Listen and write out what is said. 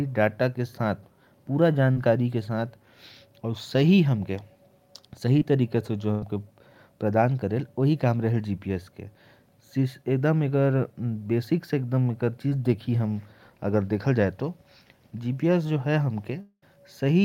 का सही डेटा प्रदान